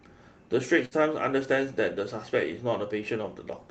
the Straits Times understands that the suspect is not a patient of the doctor